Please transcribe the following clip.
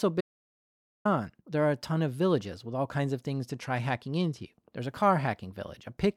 big on. There are a ton of villages with all kinds of things to try hacking into. There's a car hacking village, a pick